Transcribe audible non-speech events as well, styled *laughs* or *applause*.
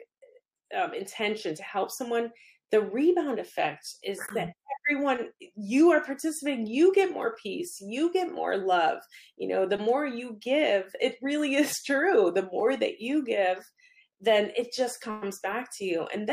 um, intention to help someone, the rebound effect is that everyone you are participating you get more peace you get more love you know the more you give *laughs* it really is true the more that you give then it just comes back to you and